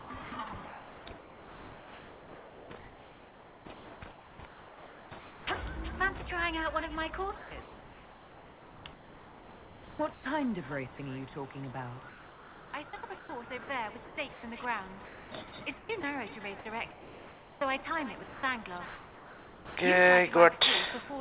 Fancy trying out one of my courses? What kind of racing are you talking about? I set up a course over there with stakes in the ground. It's too narrow to race directly, so I time it with sandglass. Okay, got